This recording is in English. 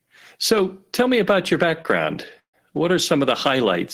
So, tell me about your background. What are some of the highlights